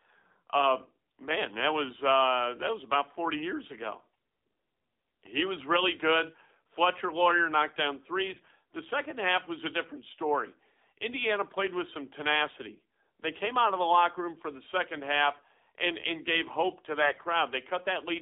Uh, man, that was uh, that was about 40 years ago. He was really good. Fletcher Loyer knocked down threes. The second half was a different story. Indiana played with some tenacity. They came out of the locker room for the second half and, and gave hope to that crowd. They cut that lead